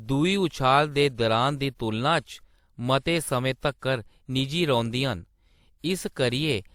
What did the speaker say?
दूई उछाला दे दुरान दी तुलना च मते समें तक्कर निजी रौंह्‌‌‌दियां न, इस करियै